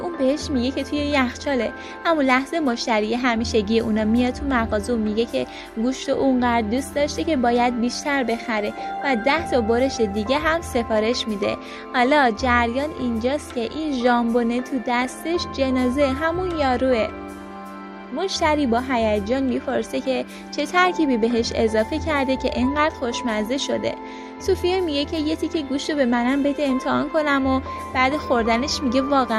اون بهش میگه که توی یخچاله همون لحظه مشتری همیشگی اونا میاد تو مغازه و میگه که گوشت اونقدر دوست داشته که باید بیشتر بخره و ده تا برش دیگه هم سفارش میده حالا جریان اینجاست که این ژامبونه تو دستش جنازه همون یاروه مشتری با هیجان میپرسه که چه ترکیبی بهش اضافه کرده که انقدر خوشمزه شده سوفیه میگه که یه تیکه گوشت به منم بده امتحان کنم و بعد خوردنش میگه واقعا